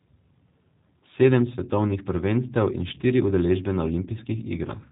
Sedem svetovnih prvenstev in štiri udeležbe na olimpijskih igrah.